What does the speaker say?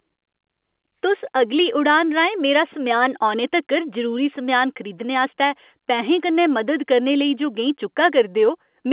तुस अगली उड़ान राहें मेरा समेआन औने तक्कर, जरूरी समेआन खरीदने आस्तै पैहें कन्नै मदद करने लेई जो गैईं चुक्का करदे ओ,